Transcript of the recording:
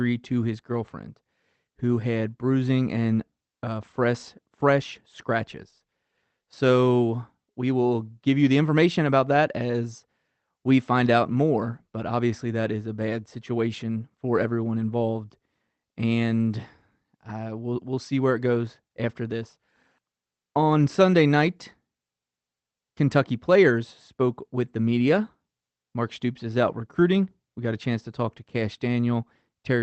to his girlfriend, who had bruising and uh, fresh fresh scratches. So we will give you the information about that as we find out more. But obviously, that is a bad situation for everyone involved, and uh, we'll we'll see where it goes after this. On Sunday night, Kentucky players spoke with the media. Mark Stoops is out recruiting. We got a chance to talk to Kash Daniel, Terry